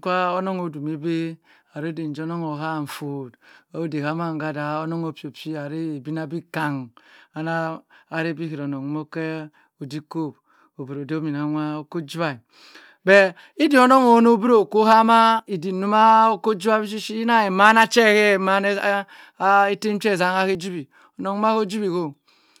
dumi bi aray dh so nong oha fol oday haman gh onong oh peh peh aray abingha bi kang anah ray bi onong owokeh odikop obro dey ominananwa oko jiwa bh iddio onong onoh ko hama idik maa oko jiwa bishi shi idah emana che hee etem che kersaagha kojiwi onong ma ho jiwi ho